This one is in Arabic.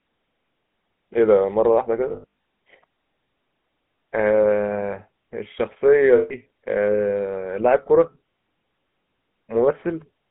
ايه ده مره واحده كده آه الشخصيه دي آه لاعب كره ممثل